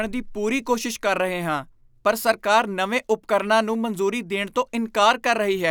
ਦੀ ਪੂਰੀ ਕੋਸ਼ਿਸ਼ ਕਰ ਰਹੇ ਹਾਂ ਪਰ ਸਰਕਾਰ ਨਵੇਂ ਉਪਕਰਣਾਂ ਨੂੰ ਮਨਜ਼ੂਰੀ ਦੇਣ ਤੋਂ ਇਨਕਾਰ ਕਰ ਰਹੀ